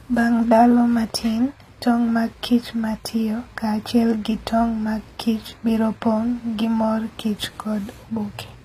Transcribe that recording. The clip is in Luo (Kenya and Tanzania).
Bang' ndalo matin, tong' mag kich ma tiyo kaachiel gi tong' mag kich biro pong' gi mor kich kod oboke.